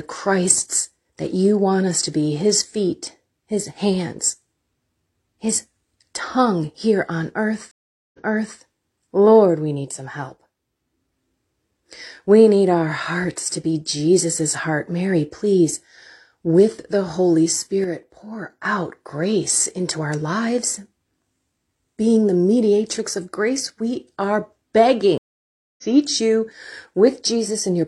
Christs that you want us to be, his feet his hands, his tongue here on earth. Lord, we need some help. We need our hearts to be Jesus's heart. Mary, please, with the Holy Spirit, pour out grace into our lives. Being the mediatrix of grace, we are begging, beseech you with Jesus and your